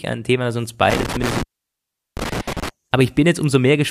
Ein Thema, das uns beide Aber ich bin jetzt umso mehr gespannt,